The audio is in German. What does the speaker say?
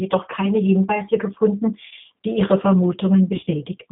jedoch keine Hinweise gefunden, die ihre Vermutungen bestätigten.